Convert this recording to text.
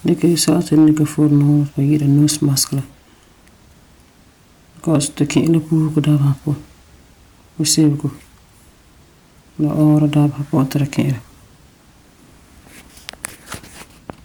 Dikɛ sɛba ti tu ni dikɛ furɛ nua ti tu yi'ira nose mask la. Cause tu ki'iri la puusego dabesa puan. Kusebego la ɔɔrɔ dabesa puan ti tu ki'ira.